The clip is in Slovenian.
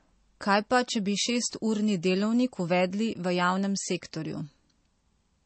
Kaj pa, če bi šesturni delovnik uvedli v javnem sektorju?